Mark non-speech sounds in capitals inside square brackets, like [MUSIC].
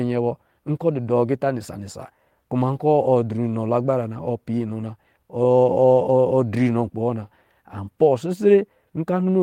nyɛ bɔ nkɔ̄ ɔdɔ̄ dɔɔ agita nisa-nisa ɔ zɔrɔ inɔ lagbarana ɔ paa inɔ na [HESITATION] ɔ dri nɔ nkpi wɔ na an pɔɔ sisɛrɛ nkɔ̄ a nɔɔ